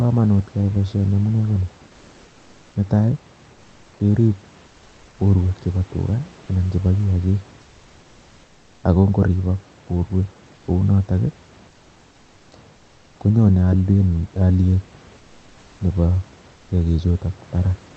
komonut keyai boisoni amunee ko ni. Ne tai, ng'erib borwek chebo tuga anan chebo kiyagiik, ago ng'oribok, borwek kounotok, konyone um aliet nebo kiyagiik chutok barak